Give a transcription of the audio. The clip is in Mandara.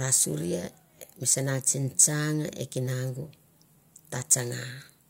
varasoria mi sana tsingtsang e kinaung ta tsanga.